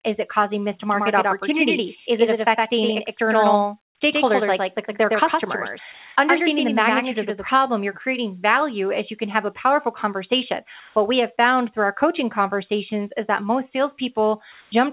Is it causing missed market opportunity? Is it affecting external stakeholders like, like, their customers understanding the magnitude of the problem you're creating value as you can have a powerful conversation what we have found through our coaching conversations is that most salespeople jump